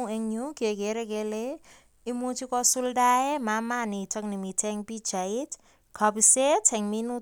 eng yu, kegere kele imuchi kosuldae mamaa nitok nemite eng pichait, kabiset eng minutik